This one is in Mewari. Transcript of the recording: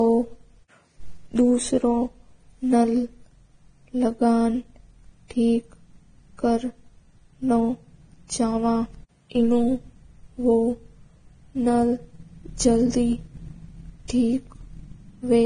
बिन आप दसरो नल लगीनां ठीक कर दवा वीनू वो नल जल्दी ठीक व